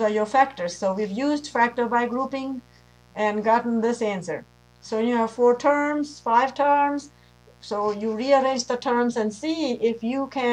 are your factors. So we've used factor by grouping and gotten this answer. So you have four terms, five terms. So you rearrange the terms and see if you can